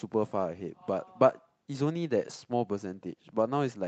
super far ahead but but it's only that small percentage but now it's